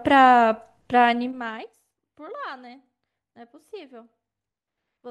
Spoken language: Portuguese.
para para animais por lá, né? Não é possível.